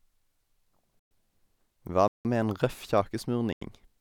Hva med en røff kjakesmurning?